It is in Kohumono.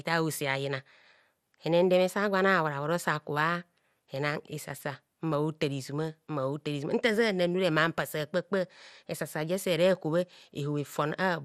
hitar hose ayina hene ndeme sa gwo ana abhora bhoro sa he kubho ena esasa mma hotar izuma hotar izuma ntav jana nanure ma mma sa kpakpa esase je sere ku bho eho bhe fon a'bo,